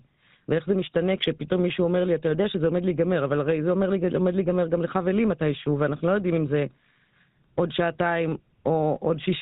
ואיך זה משתנה כשפתאום מישהו אומר לי, אתה יודע שזה עומד להיגמר, אבל הרי זה אומר לי, עומד להיגמר גם לך ולי מתישהו, ואנחנו לא יודעים אם זה עוד שעתיים או עוד 60